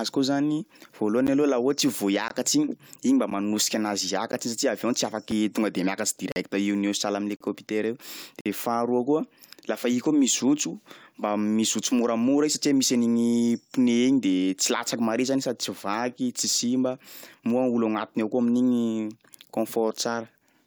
koa zany, voalohany aloha laha ohatsy i vao hiakatsy igny, igny mba manosiky anazy hiakatsy satsia avion tsy afaky tonga de miakatsy direct eo noho eo sahala am'lekôptera io de faharoa koa, lafa i koa mizotso mba mizotso moramora i satria misy an'igny pneu igny de tsy latsaky mare zany sady tsy vaky tsy simba moa olo agnatiny ao koa amin'igny confort tsara.